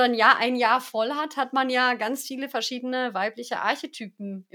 dann ja ein Jahr voll hat, hat man ja ganz viele verschiedene weibliche Archetypen